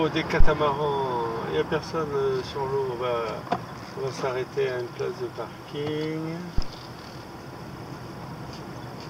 des catamarans. Il n'y a personne euh, sur l'eau. On va, s'arrêter à une place de parking.